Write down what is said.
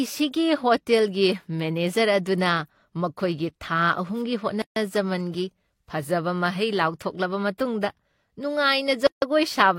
ꯁꯤ.ꯒꯤ ꯍꯣꯇꯦꯜꯒꯤ ꯃꯦꯅꯦꯖꯔ ꯑꯗꯨꯅ ꯃꯈꯣꯏꯒꯤ ꯊꯥ ꯑꯍꯨꯝꯒꯤ ꯍꯣꯠꯅꯖꯃꯟꯒꯤ ꯐꯖꯕ ꯃꯍꯩ ꯂꯥꯎꯊꯣꯛꯂꯕ ꯃꯇꯨꯡꯗ ꯅꯨꯡꯉꯥꯏꯅ ꯖꯒꯣꯏ ꯁꯥꯕꯗꯨ